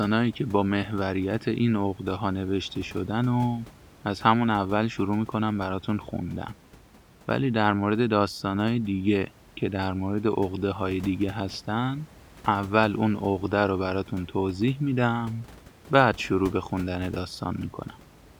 که با محوریت این عقده ها نوشته شدن و از همون اول شروع میکنم براتون خوندم ولی در مورد داستانای دیگه که در مورد عقده های دیگه هستن اول اون عقده رو براتون توضیح میدم بعد شروع به خوندن داستان میکنم